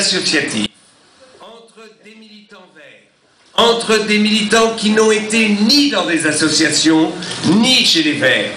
associatifs, entre des militants qui n'ont été ni dans des associations, ni chez les Verts,